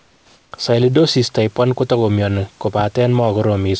Sialidosis type I kotago mioni kopaten magorom kot mising.